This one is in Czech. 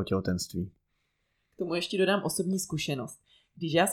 těhotenství. K tomu ještě dodám osobní zkušenost. Když já jsem